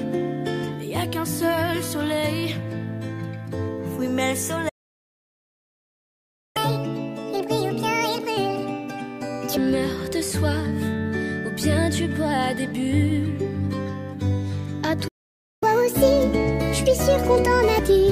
il n'y a qu'un seul soleil. Oui, mais le soleil, il brille ou bien il brûle. Tu meurs de soif ou bien tu bois des bulles toi aussi. Je suis sûre qu'on t'en a dit